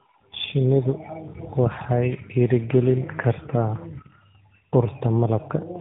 Shinnidu waxay dhiirigelin kartaa urta malabka.